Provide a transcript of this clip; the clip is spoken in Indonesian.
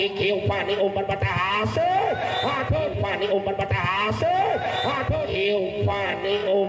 Kiu Umar Umbar Batahase Aduh Fani Umbar Batahase Aduh Kiu Fani